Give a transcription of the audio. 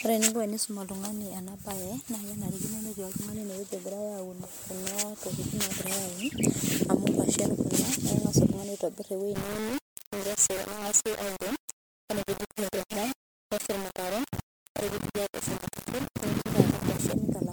Ore eningo enisum oltungani ena bae naa kenarikino netii oltungani enewueni egirae aauno Kuna tokitin naagirae auno amu nkashen Kuna neeku engas iltungani aitobir ewueji niunie ningas ningasi airem ore piidipi airemo niwosh ilmutaron ore piidipi atoosho ilmutaron nepiki taata nkashen nintalamilam